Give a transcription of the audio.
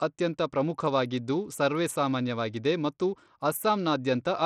ಅತ್ಯಂತ ಪ್ರಮುಖವಾಗಿದ್ದು, ಸರ್ವೇಸಾಮಾನ್ಯವಾಗಿದೆ ಮತ್ತು ಅಸ್ಸಾಂನಾದ್ಯಂತ